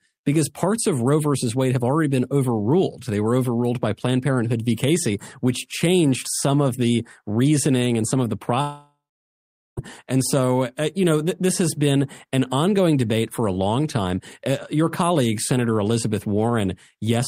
because parts of Roe versus Wade have already been overruled. They were overruled by Planned Parenthood v. Casey, which changed some of the reasoning and some of the processes And so, uh, you know, th- this has been an ongoing debate for a long time. Uh, your colleague, Senator Elizabeth Warren,